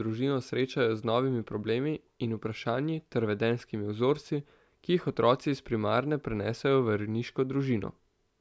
družino srečajo z novimi problemi in vprašanji ter vedenjskimi vzorci, ki jih otroci iz primarne prenesejo v rejniško družino.